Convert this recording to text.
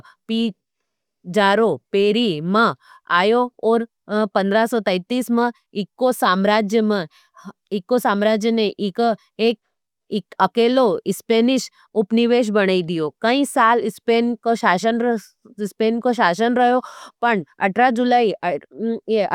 Pizarro, Peru में आयो। और पंद्रह सौ तेंतीस में एको साम्राज्य में, इका एक अकेलो स्पेनिश उपनिवेश बनायी दियो। काई साल स्पेन को शासन रयो पण, अट्ठारह